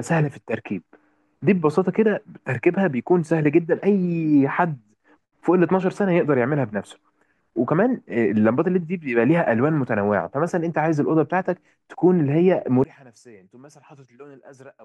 سهله في التركيب دي ببساطه كده تركيبها بيكون سهل جدا اي حد فوق ال 12 سنه يقدر يعملها بنفسه وكمان آه، اللمبات الليد دي بيبقى ليها الوان متنوعه فمثلا انت عايز الاوضه بتاعتك تكون اللي هي مريحه نفسيا تقوم مثلا حاطط اللون الازرق